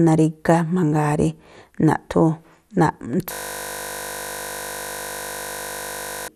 narígá mangaa rí naꞌthúún tsú